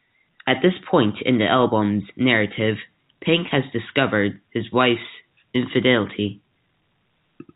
At this point in the album's narrative, Pink has discovered his wife's infidelity.